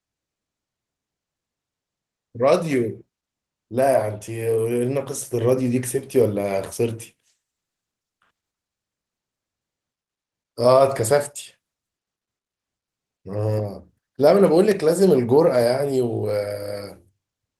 راديو لا انت قولي لنا قصة الراديو دي كسبتي ولا خسرتي اه اتكسفتي اه لا ما انا بقول لك لازم الجرأة يعني و...